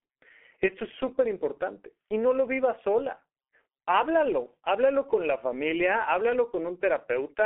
Esto es súper importante y no lo vivas sola. Háblalo, háblalo con la familia, háblalo con un terapeuta,